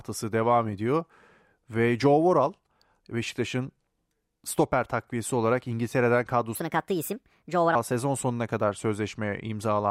tahtası devam ediyor. Ve Joe Voral Beşiktaş'ın stoper takviyesi olarak İngiltere'den kadrosuna kattığı isim. Joe Voral sezon sonuna kadar sözleşme imzalandı.